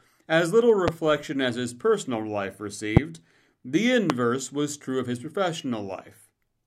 as little reflection as his personal life received, the inverse was true of his professional life.